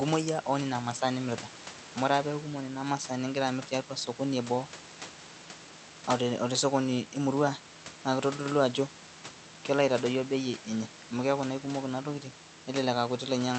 enkumoki enono masaa nimirita amu ore ake pee eku kumok enana masaa nimirita tee sokoni eboo ote sokoni emurua naa kitodolu Ajo kelo aitodoyio bei enye amu kelelek aa kumok Kuna tokitin naa kutik elainyiangak